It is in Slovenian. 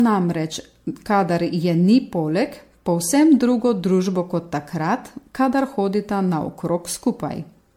namreč, kadar je ni poleg, povsem drugo družbo kot takrat, kadar hodita naokrog skupaj.